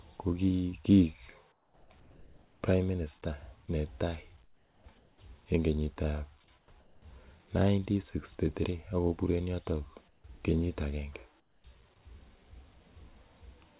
ko koek Prime minister netai en kenyitab elibut agenge ak tamanuagil bokol sogol ak sitini ak somok. Kenyit agenge